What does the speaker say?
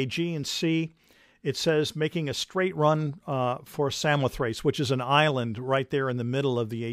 Aegean Sea. It says making a straight run uh, for Samothrace, which is an island right there in the middle of the